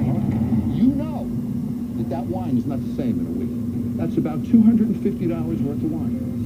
wine. You know that that wine is not the same in a week. That's about $250 worth of wine.